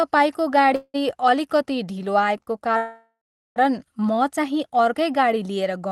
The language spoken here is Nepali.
तपाईँको गाडी अलिकति ढिलो आएको कारण म चाहिँ अर्कै गाडी लिएर